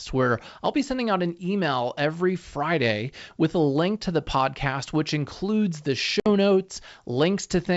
where i'll be sending out an email every friday with a link to the podcast which includes the show notes links to